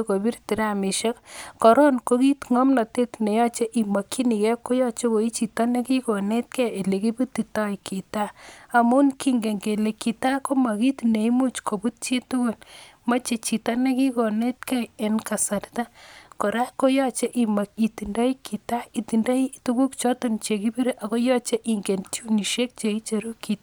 kopir tiramisiek, koron ngomnatet ne yache imakyinige ko yache koichito nekigonetke olegibutito kitaa amun kingen kele kitaa komakit neimuch koput chitugul. Mache chito ne kigonetke en kasarta. Kora ko yoche imuch itindai kitaa, itindoi tuguk choton che kipire koyache ingen tunusiek che icheru kit